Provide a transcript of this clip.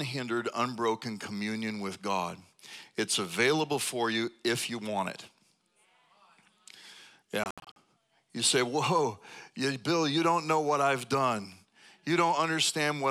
unhindered, unbroken communion with God. It's available for you if you want it. Yeah. You say, Whoa, Bill, you don't know what I've done. You don't understand what